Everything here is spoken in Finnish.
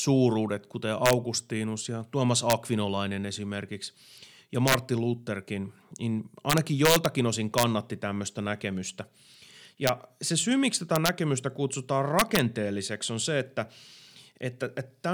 suuruudet, kuten Augustinus ja Tuomas Akvinolainen esimerkiksi, ja Martin Lutherkin, niin ainakin joiltakin osin kannatti tämmöistä näkemystä. Ja se syy, miksi tätä näkemystä kutsutaan rakenteelliseksi, on se, että, että, että tämän